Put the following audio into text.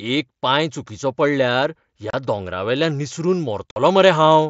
एक पांय चुकिचो पडल्यार ह्या दोंगरावेल्यान निसरून मरतलो मरे हांव.